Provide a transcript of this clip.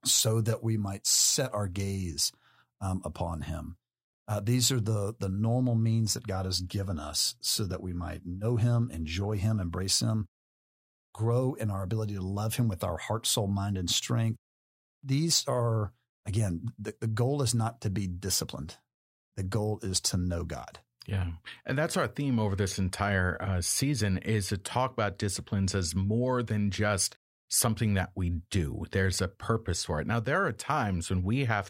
so that we might set our gaze um, upon Him. Uh, these are the, the normal means that God has given us so that we might know Him, enjoy Him, embrace Him, grow in our ability to love Him with our heart, soul, mind, and strength, these are, again, the, the goal is not to be disciplined, the goal is to know God. Yeah. And that's our theme over this entire uh, season is to talk about disciplines as more than just something that we do. There's a purpose for it. Now, there are times when we have